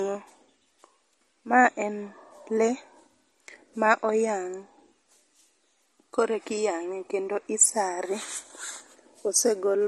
ma en lee ma oyang', koreki yang'e kendo isare osegol